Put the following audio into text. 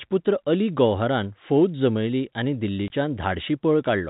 राजपुत्र अली गौहरान फौज जमयली आनी दिल्लीच्यान धाडशी पळ काडलो.